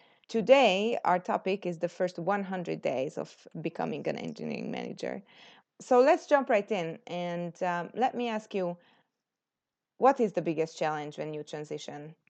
Today, our topic is the first 100 days of becoming an engineering manager. So let's jump right in and um, let me ask you what is the biggest challenge when you transition